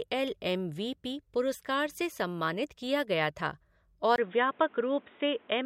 L M V P पुरस्कार से सम्मानित किया गया था और व्यापक रूप से एम